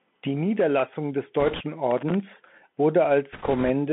Die Niederlassungen des Deutschen Ordens wurden als Kommende